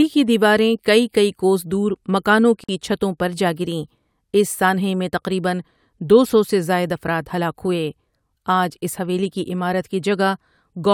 کی دیواریں کئی کئی کوس دور مکانوں کی چھتوں پر جا گریں اس سانحے میں تقریباً دو سو سے زائد افراد ہلاک ہوئے آج اس حویلی کی عمارت کی جگہ